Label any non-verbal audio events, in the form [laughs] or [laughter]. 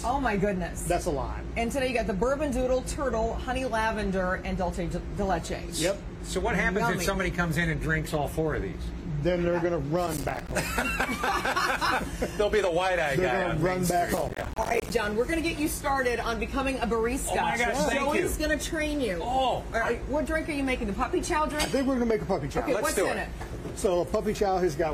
Oh my goodness. That's a lot. And today you got the bourbon doodle, turtle, honey lavender, and dulce de leche. Yep. So what happens Yummy. if somebody comes in and drinks all four of these? Then they're going to run back home. [laughs] [laughs] They'll be the wide eye they guy. They're going to run back home. Yeah. All right, John, we're going to get you started on becoming a barista. Oh my gosh, thank Joey's going to train you. Oh. All right, what drink are you making? The puppy chow drink? I think we're going to make a puppy chow. Okay, Let's what's do in it? it? So a puppy chow has got